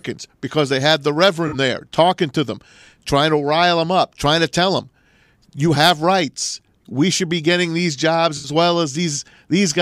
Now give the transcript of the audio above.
because they had the Reverend there talking to them, trying to rile them up, trying to tell them, "You have rights. We should be getting these jobs as well as these these